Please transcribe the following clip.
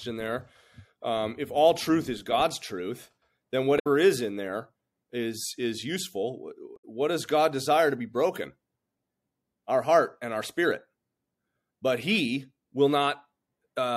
there um, if all truth is god's truth then whatever is in there is is useful. What does God desire to be broken? Our heart and our spirit. But He will not, uh,